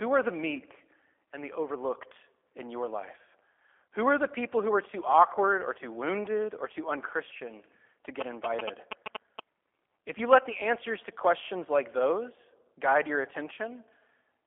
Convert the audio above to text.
Who are the meek and the overlooked in your life? Who are the people who are too awkward or too wounded or too unchristian to get invited? If you let the answers to questions like those guide your attention,